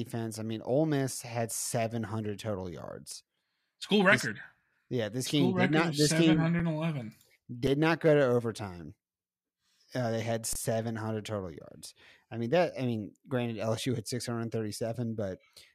defense. I mean, Ole Miss had 700 total yards, school record. This, yeah, this School game did not. This 711 game did not go to overtime. Uh, they had 700 total yards. I mean that. I mean, granted, LSU had 637, but